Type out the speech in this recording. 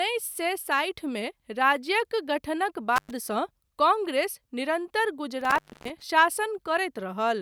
उन्नैस सए साठि मे राज्यक गठनक बादसँ कांग्रेस निरन्तर गुजरातमे शासन करैत रहल।